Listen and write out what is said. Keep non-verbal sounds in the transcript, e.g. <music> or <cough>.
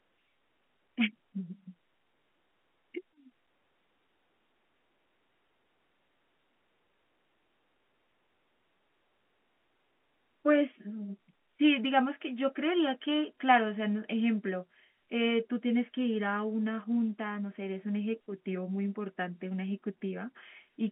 <laughs> Pues sí, digamos que yo creería que, claro, o sea, no- ejemplo, eh, tú tienes que ir a una junta, no sé, eres un ejecutivo muy importante, una ejecutiva, y